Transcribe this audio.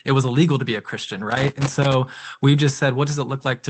it was illegal to be a Christian, right? And so we just said, what does it look like to